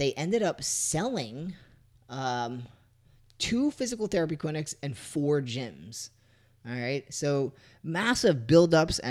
they ended up selling um, two physical therapy clinics, and four gyms. All right, so massive buildups